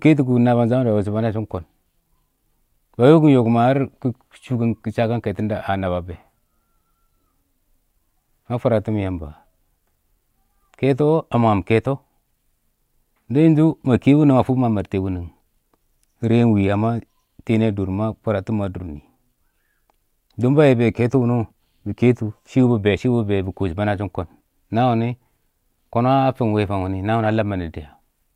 kʊ nabɪyang shamanɪ ba yɔ shɪ ba na shɪn kɔn ba yɔkɪn yɔ ngar kɪ shakang kɛtɔn da a naba bɛ, ma fwaratɪmɪn Yamba kɛtɔ a mangɪm kɛtɔ, dɪ ma kɛ wunəng ma fʊ ma maddʊtɛ wunəng rɪyɛ ɪng nɪ tɪ nɪdʊr, ma fwaratɪmɪn, tʊn ba yɛbʊ yɛ wɛ kɛtɔn wʊnɪ wɔ, bɪ kɛtʊ shɪ wɪ bɪ bɛ, shɪ wɪ bɪ bɛ, bɪ kɔ shɪ bana ɪng kɔn, naan wʊnɪ bana fɪb ɪng wɛ fang, naan wɪnɪ a lam mɪnɛ dɪya.